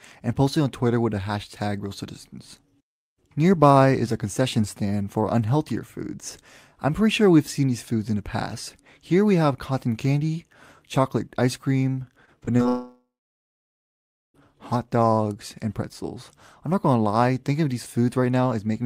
and post it on Twitter with the hashtag RoCitizens. Nearby is a concession stand for unhealthier foods. I'm pretty sure we've seen these foods in the past. Here we have cotton candy, chocolate ice cream, vanilla hot dogs, and pretzels. I'm not gonna lie, thinking of these foods right now is making